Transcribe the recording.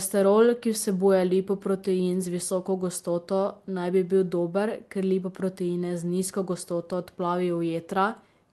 Holesterol, ki vsebuje lipoprotein z visoko gostoto, naj bi bil dober, ker lipoproteine z nizko gostoto odplavi v jetra,